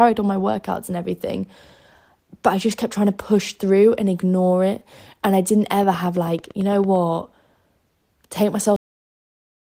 on my workouts and everything, but I just kept trying to push through and ignore it. And I didn't ever have like, you know what? Take myself